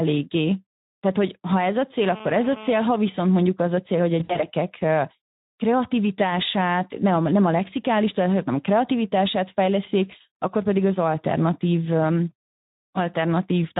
eléggé. Tehát, hogy ha ez a cél, akkor ez a cél, ha viszont mondjuk az a cél, hogy a gyerekek kreativitását, nem a, nem a lexikális, tehát nem a kreativitását fejleszik, akkor pedig az alternatív alternatív